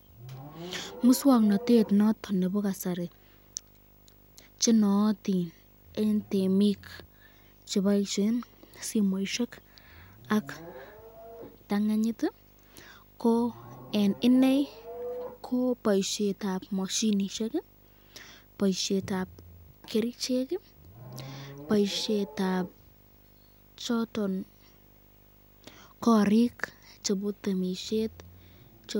Muswoknotet noton nebo kasari chenootin eng temik cheboisyen simoisyek ak kiptanganyit ko eng inei ko boisyetab mashinishek, boisyetab kerichek, boisyetab choton korik chebo temisyet